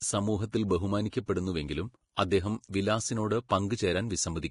സമൂഹത്തിൽ ബഹുമാനിക്കപ്പെടുന്നുവെങ്കിലും അദ്ദേഹം വിലാസിനോട് പങ്കുചേരാൻ വിസമ്മതിക്കുന്നു.